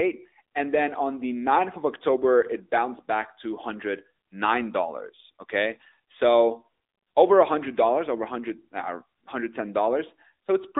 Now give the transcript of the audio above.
And then on the 9th of October, it bounced back to $109. Okay. So over $100, over 100 uh, hundred ten dollars. So it's